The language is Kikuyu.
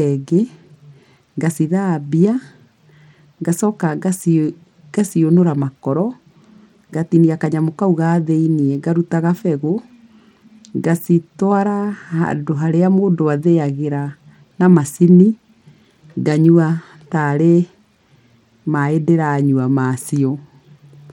ĩngĩ, ngacithambia, ngacoka ngaci ngaciũnũra makoro, ngatinia kanyamũ kaũ ga thĩinĩ ngaruta gabegũ, ngacitwara handũ harĩa mũndũ athĩagĩra na macini, nganyua tarĩ maĩ ndĩranyua macio.